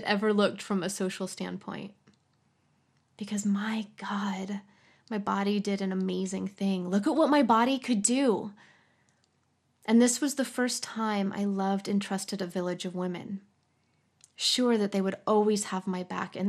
ever looked from a social standpoint. Because my God, my body did an amazing thing. Look at what my body could do. And this was the first time I loved and trusted a village of women, sure that they would always have my back in